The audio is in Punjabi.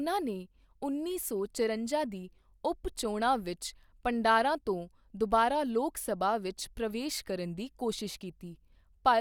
ਉਨ੍ਹਾਂ ਨੇ ਉੱਨੀ ਸੌ ਚਰੰਜਾ ਦੀ ਉਪ ਚੋਣਾ ਵਿੱਚ ਭੰਡਾਰਾ ਤੋਂ ਦੁਬਾਰਾ ਲੋਕ ਸਭਾ ਵਿੱਚ ਪ੍ਰਵੇਸ਼ ਕਰਨ ਦੀ ਕੋਸ਼ਿਸ਼ ਕੀਤੀ ਪਰ